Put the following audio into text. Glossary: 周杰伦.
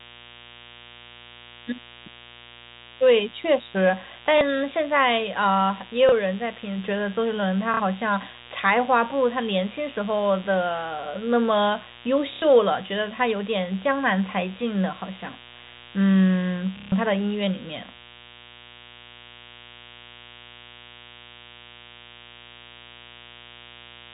对，确实，但现在啊、呃也有人在评，觉得周杰伦他好像才华不如他年轻时候的那么优秀了，觉得他有点江南才尽了，好像，嗯，他的音乐里面。